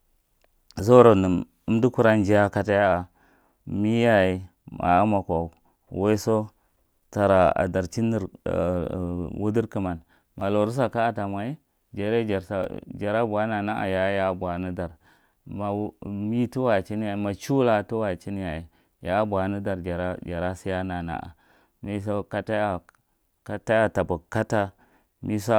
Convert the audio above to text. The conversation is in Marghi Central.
zuro nan umdi kurran jaye a ko katrai a meye ma a waiso tala hadrachin nekuman wudar kuman malarusa kaa tamo jarye jara boh nana ya ayeh ya boh nedar ma me tuwagachin yaye machuw to waga chinyaye meso a boli kataia meso